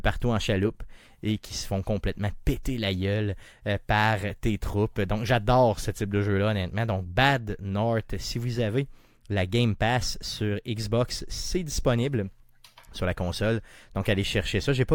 partout en chaloupe et qui se font complètement péter la gueule euh, par tes troupes. Donc j'adore ce type de jeu-là, honnêtement. Donc Bad North, si vous avez la Game Pass sur Xbox, c'est disponible sur la console. Donc allez chercher ça. J'ai pas